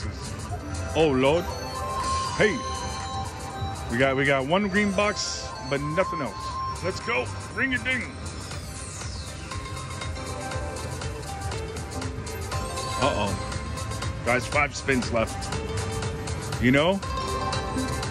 Oh, Lord. Hey! We got, we got one green box, but nothing else. Let's go. Ring a ding. Uh-oh. Guys, five spins left. You know?